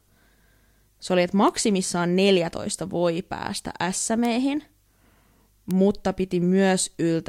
Se oli, että maksimissaan 14 voi päästä sm mutta piti myös yltää